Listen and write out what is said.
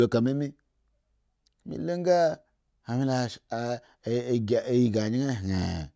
me li nga anwye lo gi ayin hwen